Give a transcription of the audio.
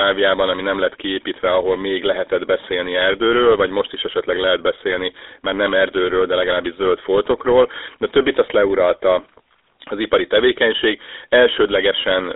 sávjában, ami nem lett kiépítve, ahol még lehetett beszélni erdőről, vagy most is esetleg lehet beszélni már nem erdőről, de legalábbis zöld foltokról, de többit azt leuralta az ipari tevékenység, elsődlegesen